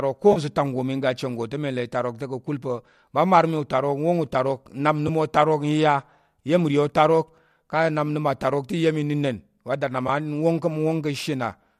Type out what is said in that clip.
ko mma ga che nggo là i tarok te ka̱kul pa̱ mma mar mi utarok nwong utarok, nnap nnəm otarok nwong nyiya, iya̱m nri atarok te iya̱m nnəna̱n ma wong te nwong ka̱ shishe na